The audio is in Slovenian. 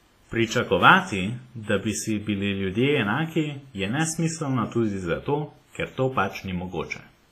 Pričakovati, da bi si bili ljudje enaki je nesmiselno tudi zato, ker to pač ni mogoče.